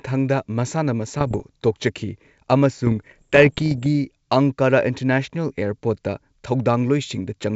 ꯀꯣꯟꯅꯊꯪꯗ ꯃꯁꯥꯅ ꯃꯁꯥꯕꯨ ꯇꯣꯛꯆꯈꯤ ꯑꯃꯁꯨꯡ ꯇꯔꯀꯤꯒꯤ ꯑꯡꯀꯥꯔꯥ ꯏꯟꯇꯔꯅꯦꯁꯅꯦꯜ ꯑꯦꯌꯔꯄꯣꯔꯠꯇ ꯊꯧꯗꯥꯡꯂꯣꯏꯁꯤꯡꯗ